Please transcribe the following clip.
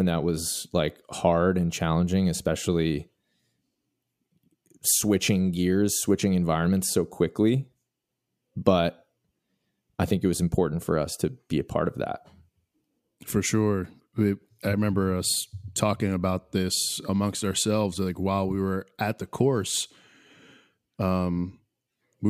and that was like hard and challenging, especially switching gears, switching environments so quickly. But I think it was important for us to be a part of that. For sure. We, I remember us talking about this amongst ourselves, like while we were at the course, um, we